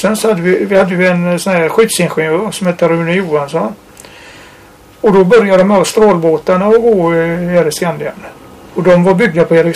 så hade vi, vi hade en eh, sån här skyddsingenjör som hette Rune Johansson. Och då började de här strålbåtarna att gå här eh, i Skandien. Och de var byggda på